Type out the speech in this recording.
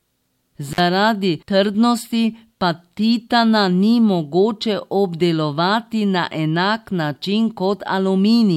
Zaradi trdnosti pa titana ni mogoče obdelovati na enak način kot aluminij.